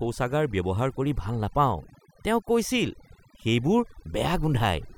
শৌচাগাৰ ব্যৱহাৰ কৰি ভাল নাপাওঁ, তেওঁ কৈছিল, "সেইবোৰ বেয়া গোন্ধায়"